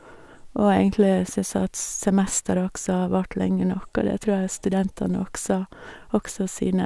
Og egentlig syns jeg at s semesteret også har vart lenge nok, og det tror jeg studentene også også